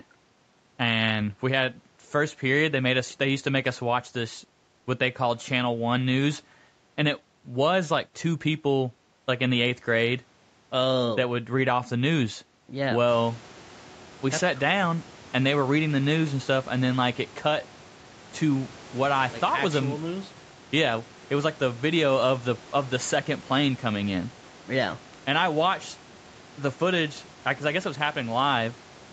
and we had first period. They made us. They used to make us watch this what they called Channel One news, and it was like two people like in the eighth grade. Oh. that would read off the news. Yeah. Well, we That's sat cool. down and they were reading the news and stuff, and then like it cut to what I like thought was a news. Yeah, it was like the video of the of the second plane coming in. Yeah, and I watched the footage because I guess it was happening live,